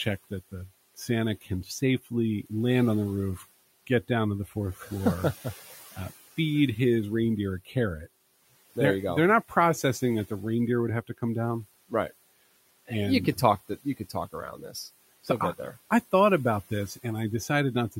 check that the Santa can safely land on the roof, get down to the fourth floor. uh, feed his reindeer a carrot there they're, you go. They're not processing that the reindeer would have to come down. Right. And you could talk that you could talk around this. So get there. I, I thought about this and I decided not to